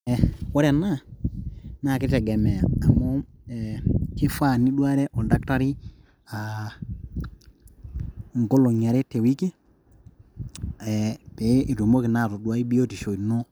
Ore ena naa keitegemea amu keifaa niduare oldakitari ing'olong'i are te wiki pee etumoki atayiolo biotisho ino